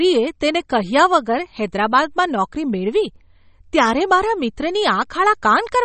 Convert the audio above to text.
પુત્રીએ તેને કહ્યા વગર હૈદરાબાદમાં નોકરી મેળવી ત્યારે મારા મિત્રની આંખ આડા કાન